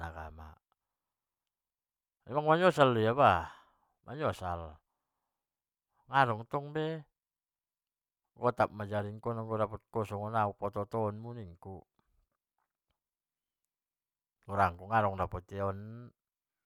an. namanyosal o ia ba manyosal, nadong tong be gotap ma ulukku kon muda adong dapot ko songon au nabisa paoto-oto on mu nikku. nadong dapot ia on,